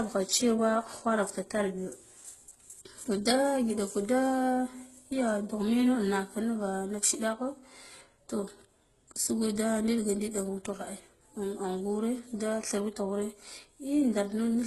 tsaba cewa khwara fititar biyo da giɗaka da ya dughmilo nnaka nuva shiɗakho toh usuge de ɗiɗga ɗiɗa ai in angure da thir witgha ey darni nugh